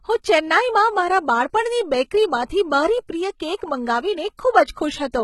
હું ચેન્નાઈમાં મારા બાળપણની બેકરીમાંથી મારી પ્રિય કેક મંગાવીને ખૂબ જ ખુશ હતો.